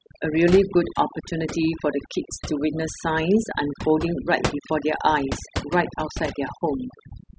a really good opportunity for the kids to witness science unfolding right before their eyes right outside their home